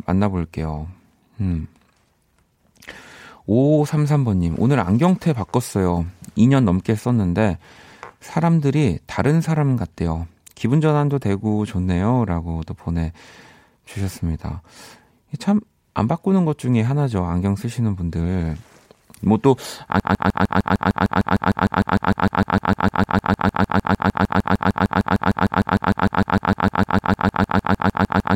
만나볼게요. 음. 5533번님, 오늘 안경테 바꿨어요. 2년 넘게 썼는데, 사람들이 다른 사람 같대요. 기분 전환도 되고 좋네요. 라고 또 보내주셨습니다. 참, 안 바꾸는 것 중에 하나죠. 안경 쓰시는 분들. 뭐 또,